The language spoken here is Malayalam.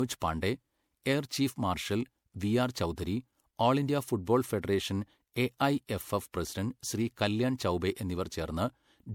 Manoj Pande, air chief marshal V R Chaudhari, all India football federation AIFF president Shri Kalyan Chaubey എന്നിവർ ചേർന്ന്